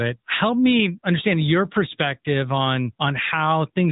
it. Help me understand your perspective on on how things